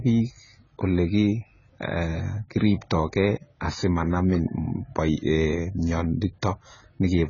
biik ole kiriptoge asimanamin miondo ni